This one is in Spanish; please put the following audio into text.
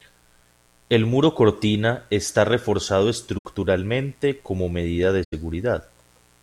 El muro cortina está reforzado estructuralmente como medida de seguridad.